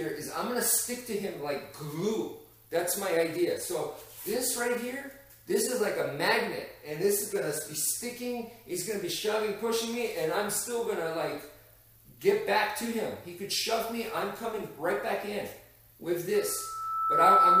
is I'm going to stick to him like glue. That's my idea. So this right here, this is like a magnet. And this is going to be sticking. He's going to be shoving, pushing me. And I'm still going to like Get back to him. He could shove me. I'm coming right back in with this. But I, I